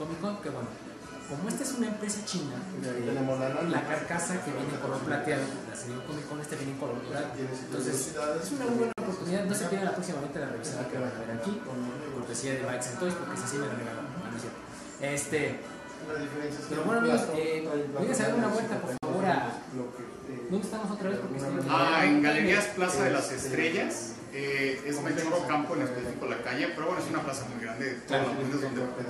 Comic Con, que bueno, como esta es una empresa china, la, carcasa que viene en color plateado, el San Diego Comic Con este viene en color dorado, entonces es una buena oportunidad, no se pierdan próximamente la revisar que van a ver aquí, con cortesía de Bikes and Toys, porque se así me la regaló, no Este, pero bueno amigos, eh, vengan a dar una vuelta por favor a... Eh, ¿Dónde estamos otra vez? Porque ah, en Galerías Plaza de las Estrellas eh, es mejor Campo en específico la calle, pero bueno, es una plaza muy grande, donde